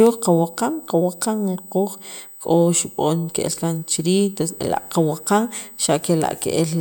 xuqa wikaan qa wikaan q'uuq' k'o xib'oon kel kan chiriij entonces ela' qawikaan xa kela kel